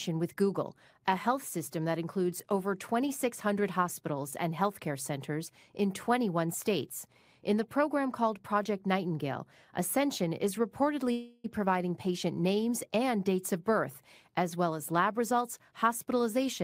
with Google, a health system that includes over 2,600 hospitals and healthcare centers in 21 states. In the program called Project Nightingale, Ascension is reportedly providing patient names and dates of birth, as well as lab results, hospitalizations,